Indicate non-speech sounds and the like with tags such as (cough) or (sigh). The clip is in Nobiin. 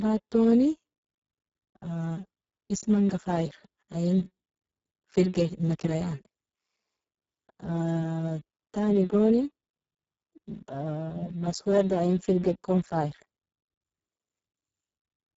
eninbatoni (hesitation) ismanga faier ein firginakera (hesitation) yani tanigoni (hesitation) password ein firgikon faier,